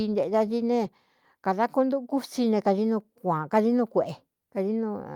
nteꞌda dí ne kādā kuntukú si ne kaikankadi núu kueꞌe